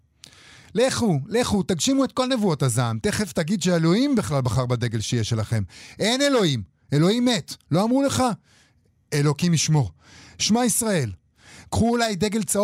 לכו, לכו, תגשימו את כל נבואות הזעם. תכף תגיד שאלוהים בכלל בחר בדגל שיהיה שלכם. אין אלוהים, אלוהים מת, לא אמרו לך. אלוקים ישמור. שמע ישראל, קחו אולי דגל צהוב